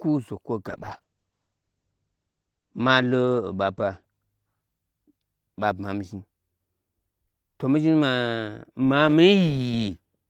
kwu zokwo ga ɓa malo oɓa ba ɓa bmami zhni to mi zhi maa mamii yi